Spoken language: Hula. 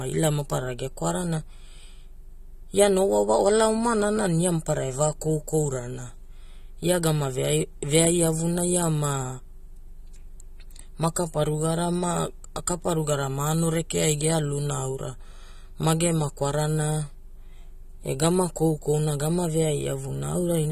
ila maparara ge kwarana. Ia no wa wala omanana ne ia maparara e va koukourana. Ia ga ma veai avuna, ia ma kaparugara, kapurugara ma anopara rekearai ge aluna aura magema kwarana e gama koukouna, gama veai avuna. Aurai